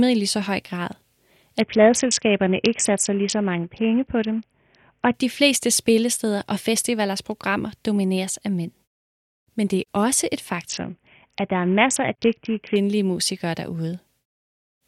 i lige så høj grad. At pladeselskaberne ikke satser lige så mange penge på dem. Og at de fleste spillesteder og festivalers programmer domineres af mænd. Men det er også et faktum, at der er masser af dygtige kvindelige musikere derude.